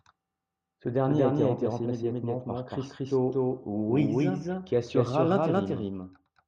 Ce dernier a été remplacé immédiatement par Christo Wiese qui assurera l'intérim.